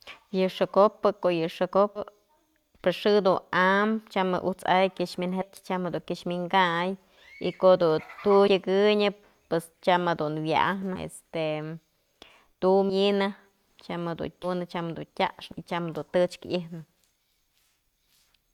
Yë xëko'opë ko'o, yë xëko'opë pues xë dun ambë, tyam je'e uj'së ay kyëx wi'injedetyë, tyam jedun këx winkay, y ko'o du tu'i tyëkënyë, pues tyam jedun wya'ajnë este tu'u myenë tyam jedun tyunë, tyam du tyaxnë, tyam du tëx ijnë.